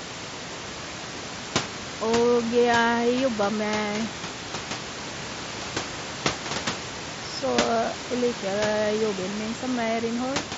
Og jeg jobber med Så jeg liker jobben min som er renhold.